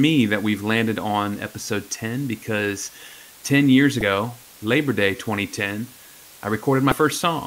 me that we've landed on episode 10 because 10 years ago, Labor Day 2010, I recorded my first song